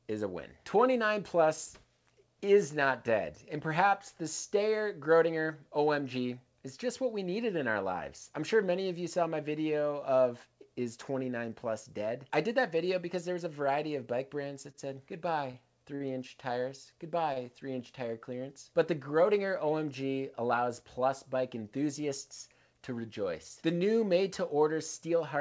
is a win. 29 plus is not dead, and perhaps the Stayer Groadinger OMG is just what we needed in our lives. I'm sure many of you saw my video of is 29 plus dead? I did that video because there was a variety of bike brands that said goodbye three inch tires. Goodbye, three inch tire clearance. But the Groadinger OMG allows plus bike enthusiasts to rejoice. The new made to order steel